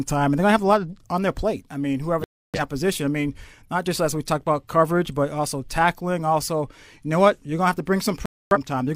time, and they're going to have a lot on their plate. I mean, whoever's that position. I mean, not just as we talk about coverage, but also tackling. Also, you know what? You're going to have to bring some pressure sometimes. You're